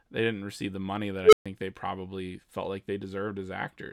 They didn't receive the money that think they probably felt like they deserved as actors.